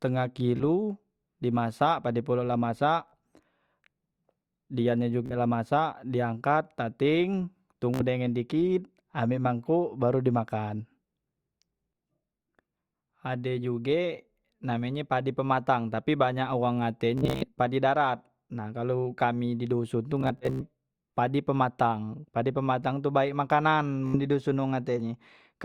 setengah kilo di masak, padi polot la masak, dian nye juge la masak di angkat tating tunggu dengen dikit ambek mangkuk baru di makan, ade juge namenye padi pematang tapi banyak wang ngate e padi darat nah kalu kami di duson tu ngate nye padi pematang, padi pematang tu baek makanan men di duson wong ngate nye